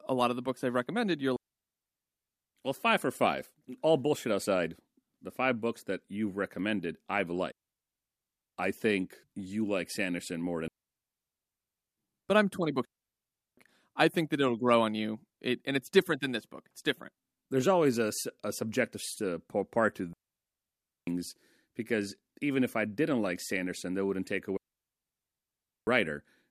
a lot of the books I've recommended, you're Well, five for five. All bullshit aside, the five books that you've recommended, I've liked. I think you like Sanderson more than but I'm 20 books like I think that it'll grow on you. It and it's different than this book. It's different. There's always a, a subjective uh, part to things because even if I didn't like Sanderson, that wouldn't take away writer.